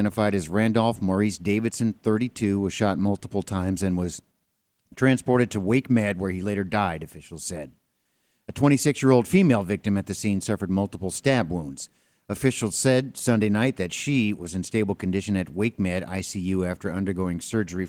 identified as Randolph Maurice Davidson, 32, was shot multiple times and was transported to Wake Med, where he later died, officials said. A 26 year old female victim at the scene suffered multiple stab wounds. Officials said Sunday night that she was in stable condition at Wake Med ICU after undergoing surgery